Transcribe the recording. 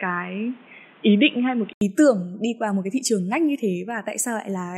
cái ý định hay một cái ý tưởng đi qua một cái thị trường ngách như thế và tại sao lại là